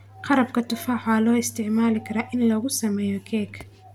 Qarabka tufaax waxaa loo isticmaali karaa in lagu sameeyo keke.